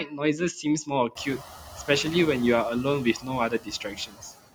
noises seems more acute especially when you are alone with no other distractions